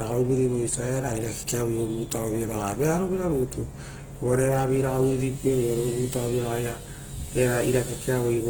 ragai uvurivoi osia era kekea vovutavio ragaia, vearovira rutu uvare evavi ragai uriripievo, uvare vovatao vio ragaia era era kekeavoi